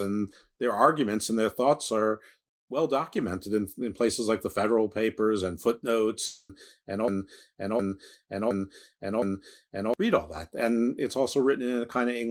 And their arguments and their thoughts are well documented in, in places like the Federalist Papers and footnotes and all read all that, and it's also written in a kind of